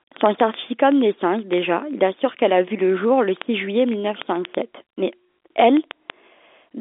Son certificat de naissance, déjà, il assure qu'elle a vu le jour le 6 juillet 1907. Mais elle,